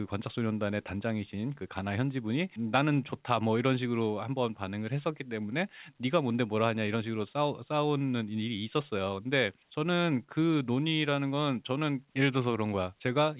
관짝소년단의 단장이신 그 가나 현지분이 나는 좋다 뭐 이런 식으로 한 번 반응을 했었기 때문에 네가 뭔데 뭐라 하냐 이런 식으로 싸우, 싸우는 일이 있었어요. 근데 저는 그 논의라는 건 저는 예를 들어서 그런 거야. 제가